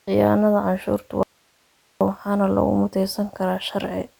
Khiyaanada canshuurtu waxaana lagu muteysan karaa sharci.